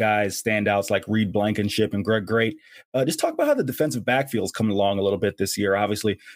guys standouts like Reed Blankenship and Greg Grate. Uh, just talk about how the defensive backfield is coming along a little bit this year. Obviously,